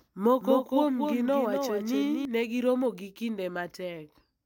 moko kuomgi, nowacho ni ne giromo gi kinde matek.